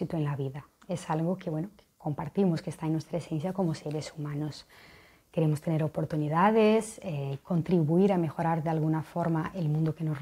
en la vida. Es algo que, bueno, que compartimos, que está en nuestra esencia como seres humanos queremos tener oportunidades, eh, contribuir a mejorar de alguna forma el mundo que nos